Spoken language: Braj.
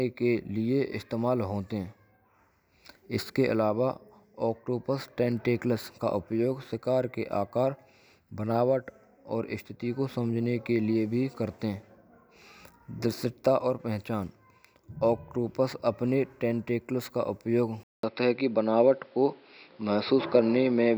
ke lie istamaal hoat hain. Isake alaava octopus tantaclus ka upayog sikar ke aakaar banaavat. Aurr sthiti ko samajhne ke lie bhee karat hain. Dishita aur pehchan octopus apne tantaclus ka upyog satah ko banavat ko mehsus krne mai